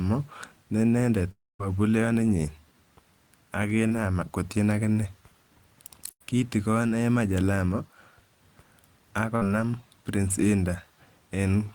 nee inendet abuleyoninyin akinam kotien akinee, kitikon Ema chelamo akonam Prince Indah en